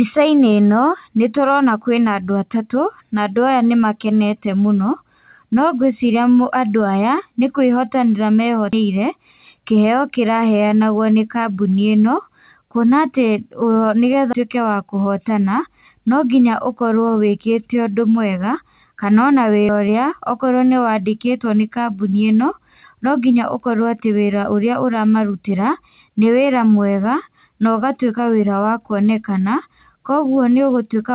Mbica-inĩ ĩ no nĩtũrona kwĩna andũ atatũ, na andũ aya nĩmakenete mũno. No ngwĩciria andũ aya nĩ kwĩhotanĩra mehotanĩire kĩheo kĩraheanagwo nĩ kambuni ĩ no, kũona atĩ nĩgetha ũtuĩke wa kũhotana no nginya ũkorwo wĩkĩte ũndũ mwega kana o na wĩra ũrĩa ũkorwo nĩ wandĩkĩtwo nĩ kambuni ĩno, no ngĩnya ũkorwo atĩ wĩra ũrĩa ũramarutĩra nĩ wĩra mwega, na ũgatuĩka wĩra wakuonekana kogwo nĩ ũgũtũĩka